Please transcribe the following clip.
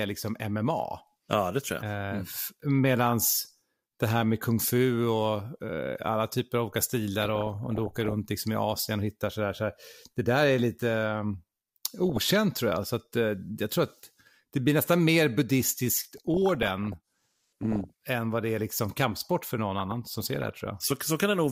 liksom MMA. Ja, det tror jag. Eh, mm. Medans det här med kung fu och eh, alla typer av olika stilar och om du åker runt liksom i Asien och hittar sådär, så det där är lite eh, okänt tror jag. Så att, jag tror att det blir nästan mer buddhistiskt orden Mm. än vad det är liksom kampsport för någon annan som ser det här tror jag. Så, så kan det nog